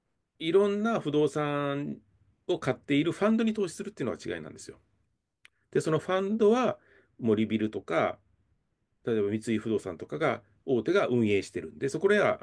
いろんな不動産を買っているファンドに投資するっていうのは違いなんですよ。で、そのファンドは、森ビルとか、例えば三井不動産とかが、大手が運営してるんで、そこらは